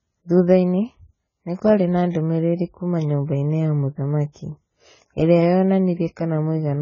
Thutha-inĩ, nĩ kwarĩ na ndũmĩrĩri kuuma nyũmba-inĩ ya mũthamaki. ĩrĩa yoonanirie kana mũigana